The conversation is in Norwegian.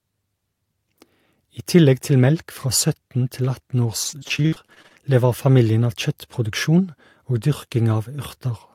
I tillegg til melk fra 17-18 årskyr, lever familien av kjøttproduksjon og dyrking av urter.